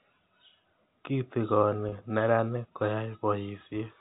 Kitigoni meranik koyai poisyet